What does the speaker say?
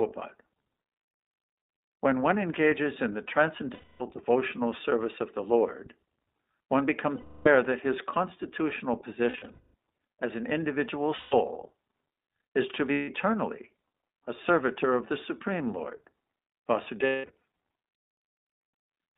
Prabhupada. When one engages in the transcendental devotional service of the Lord, one becomes aware that his constitutional position as an individual soul is to be eternally a servitor of the Supreme Lord, Vasudeva.